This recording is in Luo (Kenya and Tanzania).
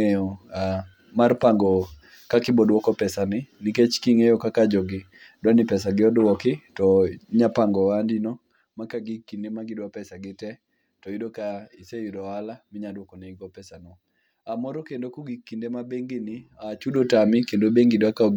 ng'eyo pango kaka ibiro duoko pesani nikech king'eyo kaka jogi dwa ni pesa gi oduoki to maka gik kinde ma gidwa pesagi te to yudo ka ise yudo ohala ma inyalo duoko negigo pesago. Moro kendo kogik kinde ma bengini chudo otami kendo bengi dwa kawo